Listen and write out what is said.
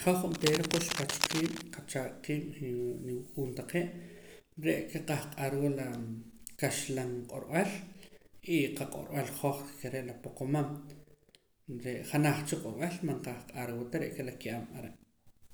hoj onteera quxpach qiib' qachaaq' qiib' y niwuk'uun taqee' re'ka qahq'arwa la kaxlan q'orb'al y qaq'orb'al hoj ke re' la poqomam ree' janaj cha q'orb'al man qahq'arwuta re'ka la ke'ab' are'